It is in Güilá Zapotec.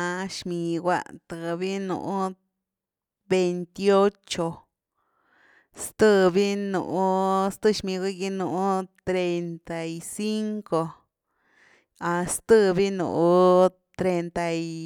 na zmigua th vi nú veintiocho, tzëbi nú zth zmigua gi nú trinta y cinco, ztëvi nú treinta y